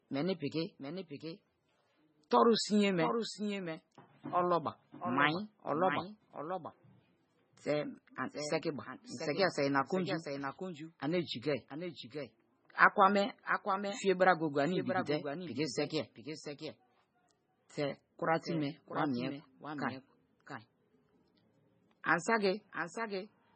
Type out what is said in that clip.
meni piki toru sinyeme oloba mai̱n oloba te̱ sekiba i sekiye saki ina konju ane jikei akwa me fiye bara goye-goye ane i piki dikite piki sikiye. Te kura te me wamie kon. Ani saki